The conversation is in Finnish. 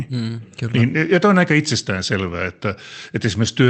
Mm, Niin, ja tämä on aika itsestään selvää, että, että esimerkiksi